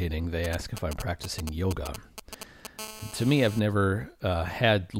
they ask if I'm practicing yoga. And to me, I've never uh, had